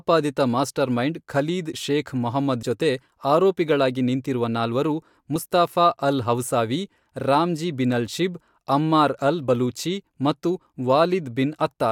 ಆಪಾದಿತ mastermind Khalid Sheikh Mohammed ಜೊತೆ ಆರೋಪಿಗಳಾಗಿ ನಿಂತಿರುವ ನಾಲ್ವರು Mustafa al Hawsawi, Ramzi Binalshibh, Ammar al Baluchi ಮತ್ತು ವಾಲಿದ್ ಬಿನ್ ಅತ್ತಾಶ್